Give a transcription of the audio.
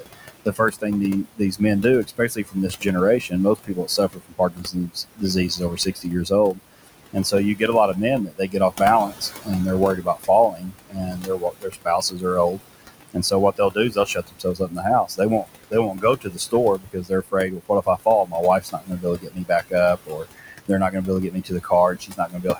the first thing the, these men do especially from this generation most people that suffer from parkinson's disease is over 60 years old and so you get a lot of men that they get off balance and they're worried about falling and their their spouses are old. And so what they'll do is they'll shut themselves up in the house. They won't they won't go to the store because they're afraid, well, what if I fall? My wife's not going to be able to get me back up or they're not going to be able to get me to the car and she's not going to be able to